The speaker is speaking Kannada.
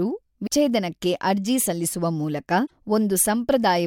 ವಿಚ್ಛೇದನಕ್ಕೆ ಅರ್ಜಿ ಸಲ್ಲಿಸುವ ಮೂಲಕ ಒಂದು ಸಂಪ್ರದಾಯವನ್ನು